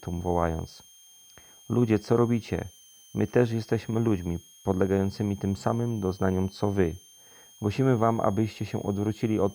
tłum, wołając: Ludzie, co robicie? My też jesteśmy ludźmi, podlegającymi tym samym doznaniom co wy. Głosimy wam, abyście się odwrócili od